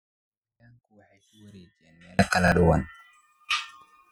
kala duwan.